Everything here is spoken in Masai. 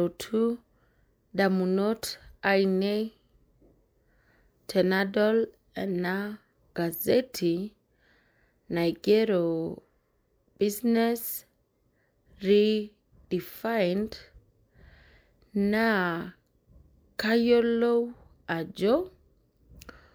nalotu indamunot ainei tenadol ena gazeti, naigero business redefined, naa kayiolou ajo,